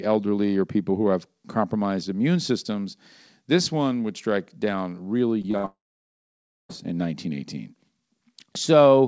elderly or people who have compromised immune systems. This one would strike down really young, in 1918. So,